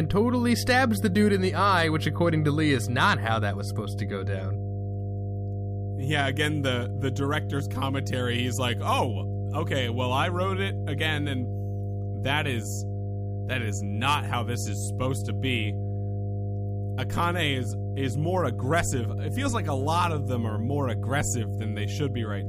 totally stabs the dude in the eye, which according to Lee is not how that was supposed to go down. Yeah, again the the director's commentary, he's like, "Oh, okay, well I wrote it again and that is that is not how this is supposed to be." Akane is is more aggressive. It feels like a lot of them are more aggressive than they should be right